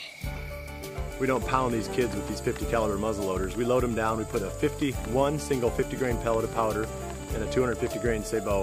We don't pound these kids with these 50 caliber muzzle loaders. We load them down, we put a 51 single 50 grain pellet of powder and a 250 grain sabot.